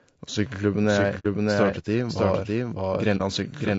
Og sykkelklubben jeg startet i, var Grenland Sykkelklubb.